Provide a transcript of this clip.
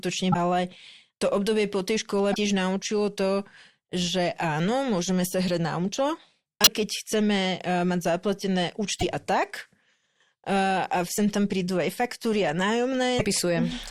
neskutočne ale to obdobie po tej škole tiež naučilo to, že áno, môžeme sa hrať na umčo, keď chceme eh, mať zaplatené účty, a tak, eh, a sem tam prídu aj faktúry a nájomné. Podpisujem tak...